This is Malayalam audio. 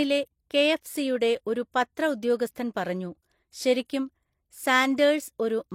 കെഎഫ്‌സിയുടെ ഒരു പത്ര ഉദ്യോഗസ്ഥന്‍ പറഞ്ഞു, ശരിക്കും, സാൻഡേഴ്‌സ് ഒരു